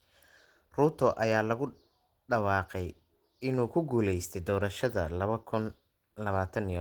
Ruto ayaa lagu dhawaaqay inuu ku guuleystay doorashada lawada kuun lawatan iyo